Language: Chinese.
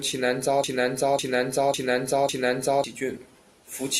崎南匝崎郡福崎